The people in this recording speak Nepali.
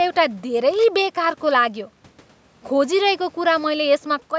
एउटा धेरै बेकारको लाग्यो। खोजिरहेको कुरा मैले यसमा